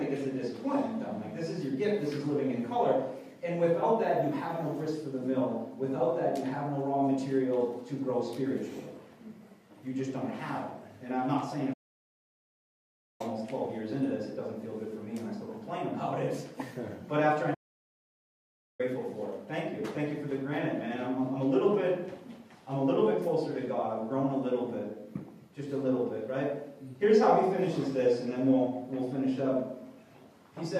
that gets the disappointment done. Like, this is your gift, this is living in color. And without that, you have no grist for the mill. Without that, you have no raw material to grow spiritually. You just don't have it. And I'm not saying it almost 12 years into this, it doesn't feel good for me, and I still complain about it. but after I grateful for? Thank you. Thank you for the granite, man. I'm, I'm a little bit, I'm a little bit closer to God. I've grown a little bit, just a little bit, right? Here's how he finishes this, and then we'll, we'll finish up. He